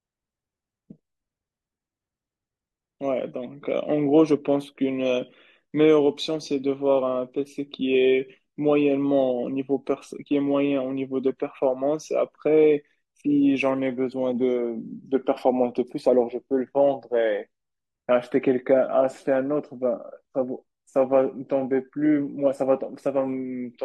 Ouais, donc euh, en gros, je pense qu'une euh, meilleure option, c'est de voir un PC qui est moyennement au niveau perso- qui est moyen au niveau de performance. Après, si j'en ai besoin de, de performance de plus, alors je peux le vendre et acheter quelqu'un, acheter un autre, ben, ça, vaut- ça va me tomber plus, moi, ça va, tom- ça va me